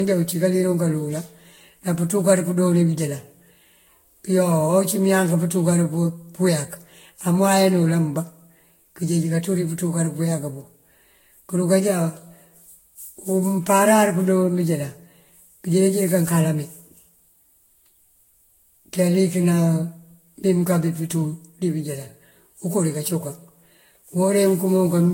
unjoo cí kaliroŋ kalola ná pëcukar pandooni bëjëlan yo ací mënyank pancukar puweek amëwayáan wul ambá, këjeej kanţú dí puncukar puweek pun. Kërukajá mëmpara kadoon bëjëlan kënjeej kankarami kelikëna bí mënká mí kanţú dí bëjëlan uko dikacuka. Uhore ukumonk